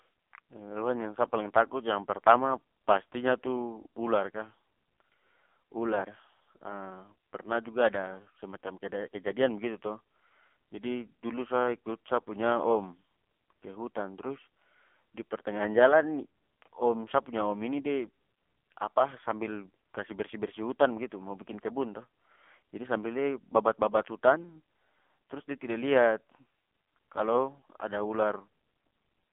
hewan yang sa paling takut yang pertama pastinya tu ular ka! Ular! pernah juga ada semacam kejadian begitu to, jadi dulu sa ikut sa punya om ke hutan trus di pertengahan jalan, om sa punya om- ini de apa sambil kasih bersih-bersih hutan begitu mo bikin kebun to, jadi sambil de babat-babat hutan, trus de tidak lihat kalo ada ular.